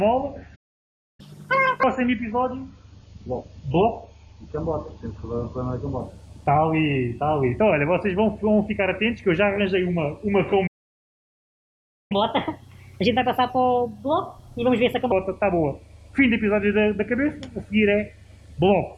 mola. Agora, próximo episódio. Bloco. É bloco. E cambota. Temos que falar do problema da cambota. Está ali, está ali. Então, olha, vocês vão, vão ficar atentos que eu já arranjei uma, uma cambota. A gente vai passar para o bloco e vamos ver se a cambota está boa. Fim do episódio da, da cabeça. A seguir é bloco.